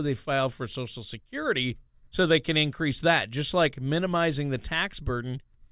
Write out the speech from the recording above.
they file for Social Security so they can increase that. Just like minimizing the tax burden,